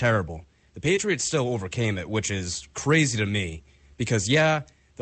terrible. The Patriots still overcame it, which is crazy to me because, yeah, the